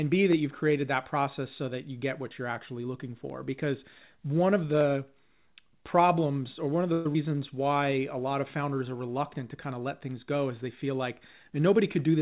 and b that you've created that process so that you get what you're actually looking for because one of the problems or one of the reasons why a lot of founders are reluctant to kind of let things go is they feel like I mean, nobody could do this